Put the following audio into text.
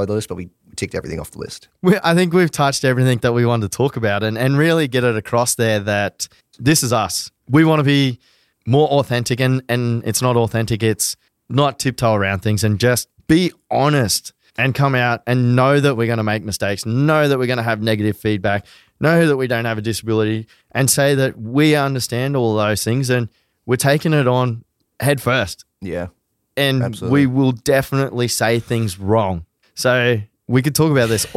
the list, but we ticked everything off the list. We, I think we've touched everything that we wanted to talk about and, and really get it across there that this is us. We want to be more authentic and and it's not authentic it's not tiptoe around things and just be honest and come out and know that we're going to make mistakes know that we're going to have negative feedback know that we don't have a disability and say that we understand all those things and we're taking it on head first yeah and absolutely. we will definitely say things wrong so we could talk about this